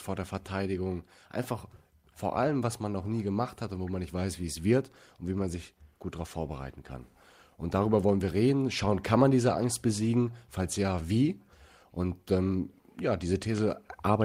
vor der Verteidigung. Einfach vor allem, was man noch nie gemacht hat und wo man nicht weiß, wie es wird und wie man sich gut darauf vorbereiten kann. Und darüber wollen wir reden, schauen, kann man diese Angst besiegen? Falls ja, wie? Und ähm, ja, diese These arbeiten